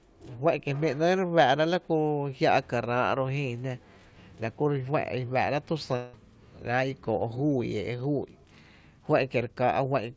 juá’n kie jmí ‘néé’ jia’ ka ráá’ ru’ jïï jná la kuru’ i fáá’rá’ tü sÿÿ’ i i kóó’ júu i éé’ júu i, fá’n kie’ re káá’ fá’n